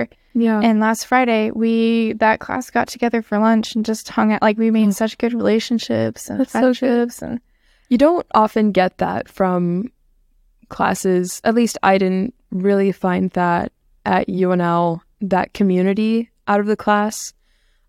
Yeah. And last Friday, we that class got together for lunch and just hung out. Like we made oh. such good relationships and That's friendships, so and you don't often get that from classes. At least I didn't really find that at UNL. That community out of the class.